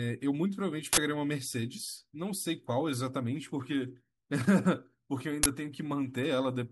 É, eu muito provavelmente pegaria uma Mercedes, não sei qual exatamente, porque porque eu ainda tenho que manter ela